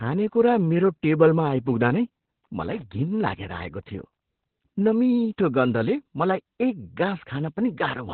खानेकुरा मेरो टेबलमा आइपुग्दा नै मलाई घिन लागेर आएको थियो। नमिठो गन्धले मलाई एक गाँस खान पनि गाह्रो